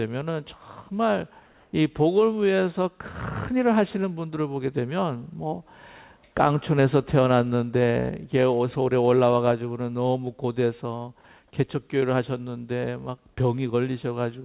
되면은 정말 이 복을 위해서 큰 일을 하시는 분들을 보게 되면 뭐 깡촌에서 태어났는데 걔 서울에 올라와 가지고는 너무 고돼서 개척교회를 하셨는데 막 병이 걸리셔가지고는